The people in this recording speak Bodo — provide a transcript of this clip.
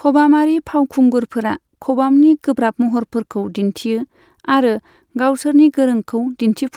खबामारि फावखुंगुरफोरा खबामनि गोब्राब महरफोरखौ दिनथियो आरो गावसोरनि गोरोंखौ दिनथिफुङो।